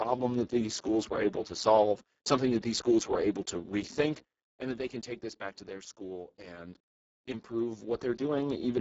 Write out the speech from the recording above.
problem that these schools were able to solve, something that these schools were able to rethink, and that they can take this back to their school and improve what they're doing, even